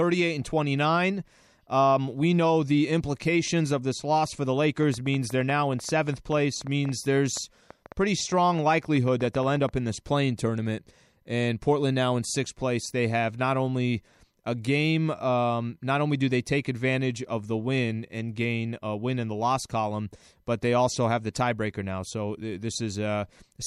38 and 29 um, we know the implications of this loss for the Lakers means they're now in seventh place means there's pretty strong likelihood that they'll end up in this play-in tournament and Portland now in sixth place they have not only a game. Um, not only do they take advantage of the win and gain a win in the loss column, but they also have the tiebreaker now. So th- this is a